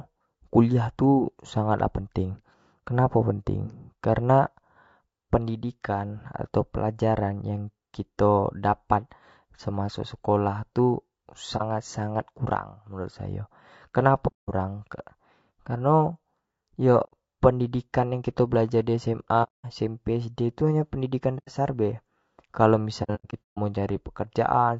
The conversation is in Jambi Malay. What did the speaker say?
kuliah tu sangta lah penting, kenapo penting karena pendidikan ataun pelajaran yang kito dapat semaso sekolah tu sangat-sanagt kurang menurut sayo, kenapo kurang kareno yo pendidikan yang kito belajar di sma, smp, sd tu hanyo pendidikan dasar be, kalua missal nyo kito mau cari pekerjaan